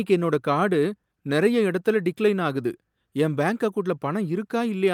என்னோட கார்டு நறைய இடத்துல டிக்லைன் ஆகுது. என் பேங்க் அக்கவுண்ட்ல பணம் இருக்கா இல்லையானு